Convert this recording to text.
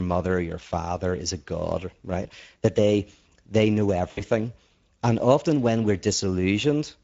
mother or your father is a god, right? That they they know everything. And often when we're disillusioned,